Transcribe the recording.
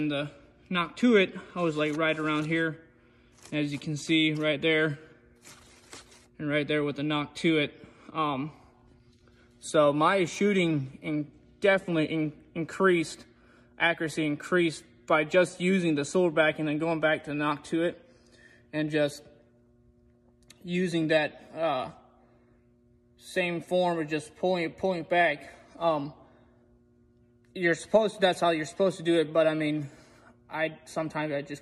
the knock to it, I was like right around here, as you can see right there and right there with the knock to it. Um, so my shooting in, definitely in, increased accuracy increased by just using the silverback back and then going back to knock to it and just using that uh, same form of just pulling it, pulling it back. Um, you're supposed to, that's how you're supposed to do it, but I mean, I sometimes I just